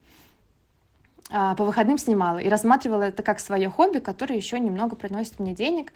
А, по выходным снимала и рассматривала это как свое хобби, которое еще немного приносит мне денег.